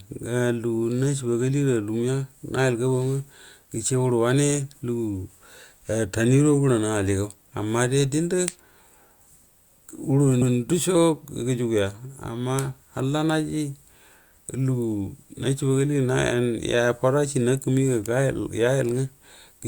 lugu nacibagali gərə alu məa nayən gaboguə ngwə grce huru wanə lugu taanie suəro huranna aligau amma de diendə huru nduco guju guya amma halla naji lugu naci ba gali gərə foda shi nakamuga ya yəl ngwe